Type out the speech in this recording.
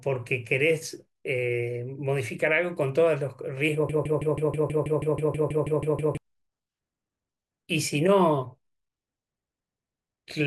porque querés eh, modificar algo con todos los riesgos Y si no,